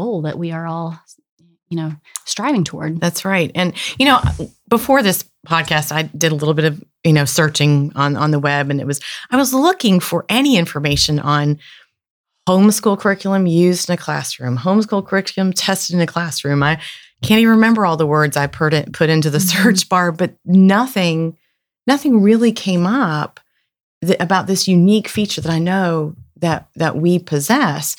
goal that we are all you know striving toward that's right and you know before this podcast i did a little bit of you know searching on on the web and it was i was looking for any information on homeschool curriculum used in a classroom homeschool curriculum tested in a classroom i can't even remember all the words i put, it, put into the mm-hmm. search bar but nothing nothing really came up th- about this unique feature that i know that that we possess